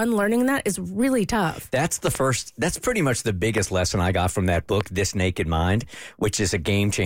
unlearning that is really tough. That's the first, that's pretty much the biggest lesson I got from that book, This Naked Mind, which is a game